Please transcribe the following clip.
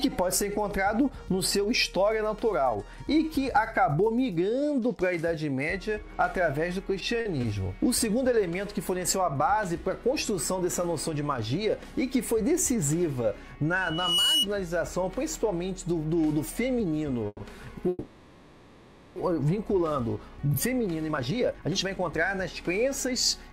que pode ser encontrado no seu História Natural e que acabou migrando para a Idade Média através do cristianismo. O segundo elemento que forneceu a base para a construção dessa noção de magia e que foi decisiva na, na marginalização, principalmente do, do, do feminino, vinculando feminino e magia, a gente vai encontrar nas crenças